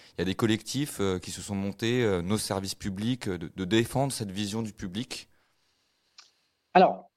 y a des collectifs euh, qui se sont montés, euh, nos services publics, de, de défendre cette vision du public. Alors,